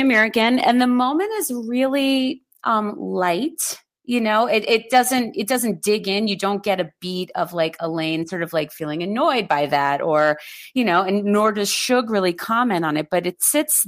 American. And the moment is really um light you know it, it doesn't it doesn't dig in you don't get a beat of like elaine sort of like feeling annoyed by that or you know and nor does shug really comment on it but it sits